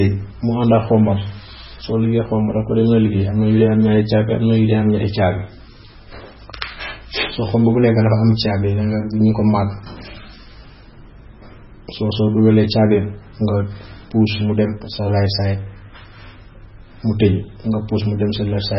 mu ànd ak xombam, sooy liggéey xomb danga ko dee mun a liggéey am na yu dee am ñaari caabi, am na yu dee am ñetti caabi. So xomb bu nekk dafa am caabi danga bu ñu ko mark. So soo duggalee caabeem nga puus mu dem sa right side mu tëju, nga puus mu dem sa left side